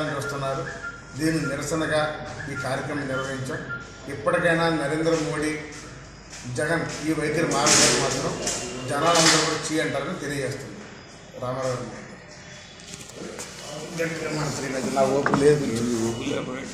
ఇప్పటికైనా నరేంద్ర మోడీ జగన్ ఈ వైద్యులు మార్చడానికి మాత్రం జనాలందరూ కూడా చీ అంటారని తెలియజేస్తుంది రామారావు